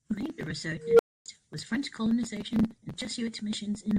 A major research was French colonization and Jesuit missions in